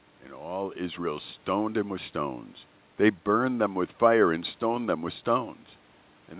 And all Israel stoned him with stones. They burned them with fire and stoned them with stones and